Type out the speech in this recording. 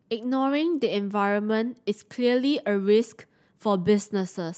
ignoring the environment is clearly a risk for businesses